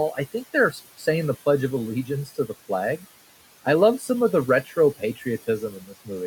I think they're saying the pledge of allegiance to the flag. I love some of the retro patriotism in this movie.